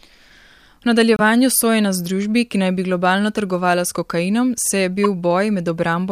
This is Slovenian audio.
V nadaljevanju sojenja združbi, ki naj bi globalno trgovala s kokainom, se je bil boj med obrambo